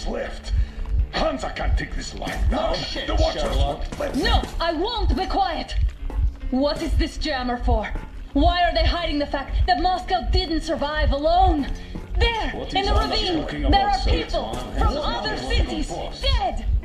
left. Hansa can't take this line down. Oh, shit, the watchers won't let No, I won't be quiet! What is this jammer for? Why are they hiding the fact that Moscow didn't survive alone? There, in the ravine, there are people from other cities, dead!